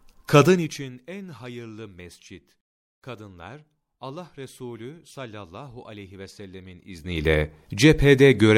kadın için en hayırlı mescit. Kadınlar, Allah Resulü sallallahu aleyhi ve sellemin izniyle cephede görev